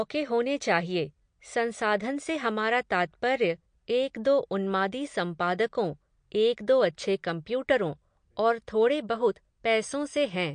के होने चाहिए, संसाधन से हमारा तात्पर्य एक दो उन्मादी संपादकों, एक दो अच्छे कम्प्यूटरों, और थोड़े बहुत पैसों से हैं